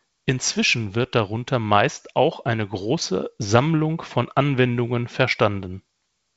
Inzwischen wird darunter meist auch eine große Sammlung von Anwendungen verstanden.